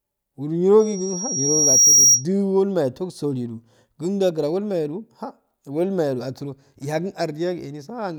whe nore niro asurogo woll mayo tawsoludu kun ndawgurango holmaya jo ah holmayo asuro inakun adiya su eniso hha